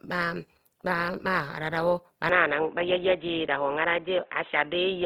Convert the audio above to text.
gwa ma ma ohararabho bha ya ya ji rahon arabe asi ado eya